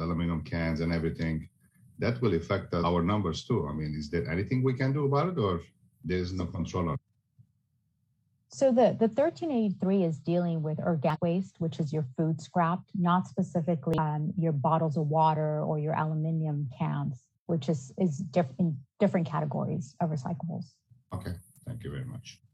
aluminum cans and everything that will affect our numbers too. I mean, is there anything we can do about it, or there is no control on? It? So the the thirteen eighty three is dealing with organic waste, which is your food scrap, not specifically um, your bottles of water or your aluminium cans, which is is diff- in different categories of recyclables. Okay, thank you very much.